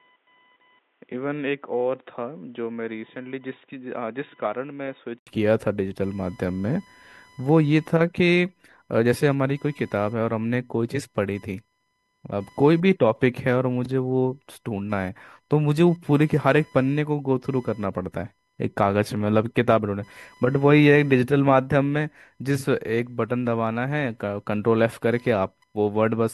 even एक और था जो मैं रिसेंटली जिसकी ज- हाँ, जिस कारण मैं स्विच किया था डिजिटल माध्यम में वो ये था कि अ, जैसे हमारी कोई किताब है और हमने कोई चीज़ पढ़ी थी अब कोई भी टॉपिक है और मुझे वो ढूंढना है तो मुझे वो पूरे के हर एक पन्ने को गो थ्रू करना पड़ता है एक कागज में मतलब किताब में ढूंढना बट वही है डिजिटल माध्यम में जिस एक बटन दबाना है कंट्रोल एफ करके आप वो वर्ड बस